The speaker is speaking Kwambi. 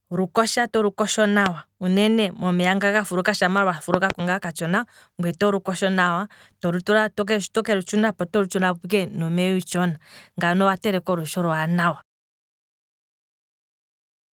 lukosha tolu kosho nawa, uunene momeya nga gafuluka ngweye otolu kosho nawa, shi tokelu tshunapo. otokelu tshunapo ike nuumeya uutshona, ngano owa teleka olushi olwaanawa.